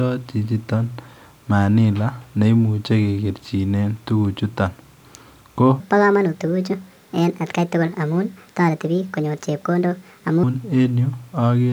chichi toon manila neimuchei kegerjinen tuguk chutoon ko bo kamanut amuun taretii biik konyoor chepkondok amuun en yu agere